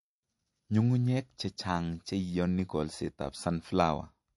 Nyung'unyek che chang' che ioni kolsetab sunflower